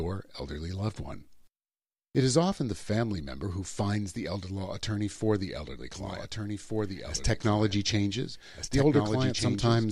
your elderly loved one. It is often the family member who finds the elder law attorney for the elderly client. As technology changes, the older client sometimes